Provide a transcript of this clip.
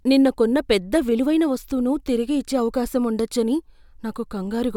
నిన్న కొన్న పెద్ద విలువైన వస్తువును తిరిగి ఇచ్చే అవకాశం ఉండచ్చని నాకు కంగారుగా